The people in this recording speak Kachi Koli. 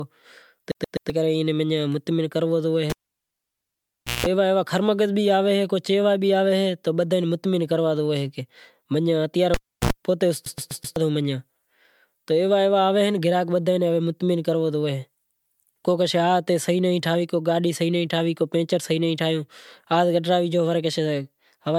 تو کرے مطعمن بھی کرووں اہے ایوا ایوا خر مغز بھی آووے ہیں تو ایوا بھی آوے ہیں تو بدہاں نوں مطعمن کرروں تو ہے، کو کہے گاڈی صحیح نہیں ٹھائی تو کوئی پنچر صحیح نہیں ٹھائیو، ہاز کڈھرائی گیو تو ہوارے